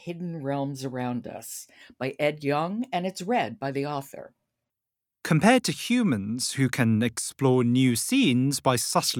hidden realms around us by Ed Yong, and it's read by the author. Compared to humans, who can explore new scenes by subtly